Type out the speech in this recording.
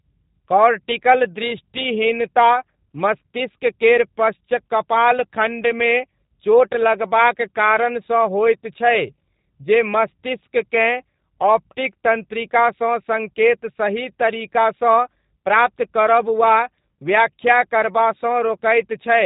Cortical दृष्टिहीनता मस्तिष्क केर पश्चकपाल खण्डमे चोट लगबाक कारणसँ होइत छै, जे मस्तिष्ककेँ ऑप्टिक तन्त्रिकासँ सङ्केत सही तरीकासँ प्राप्त करब वा व्याख्या करबासँ रोकैत छै।